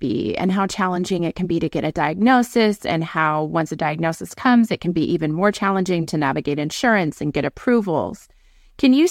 be and how challenging it can be to get a diagnosis, and how once a diagnosis comes, it can be even more challenging to navigate insurance and get approvals. Can you